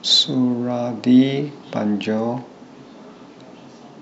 Suradi Parjo